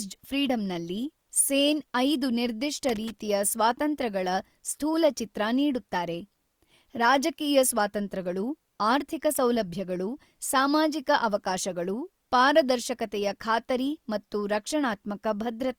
As ಫ್ರೀಡಂನಲ್ಲಿ ಸೇನ್ ಐದು ನಿರ್ದಿಷ್ಟ ರೀತಿಯ ಸ್ವಾತಂತ್ರ್ಯಗಳ ಸ್ಥೂಲಚಿತ್ರ ನೀಡುತ್ತಾರೆ: ರಾಜಕೀಯ ಸ್ವಾತಂತ್ರ್ಯಗಳು, ಆರ್ಥಿಕ ಸೌಲಭ್ಯಗಳು, ಸಾಮಾಜಿಕ ಅವಕಾಶಗಳು, ಪಾರದರ್ಶಕತೆಯ ಖಾತರಿ ಮತ್ತು ರಕ್ಷಣಾತ್ಮಕ ಭದ್ರತೆ.